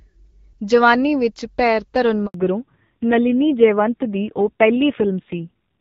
ਜਵਾਨੀ ਵਿਚ ਪੇਰ ਧਰਨ ਮਗਰੋਂ ਨਲਿਨੀ ਜੈਵੰਤ ਦੀ ਉਹ ਪਹਿਲੀ ਫ਼ਿਲਮ ਸੀ.